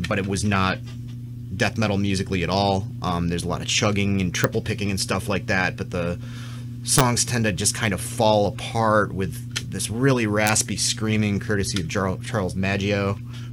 but it was not death metal musically at all. Um, there's a lot of chugging and triple picking and stuff like that, but the songs tend to just kind of fall apart with this really raspy screaming, courtesy of Charles Maggio,